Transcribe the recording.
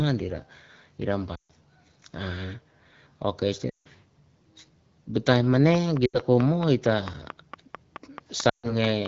wa sang ge.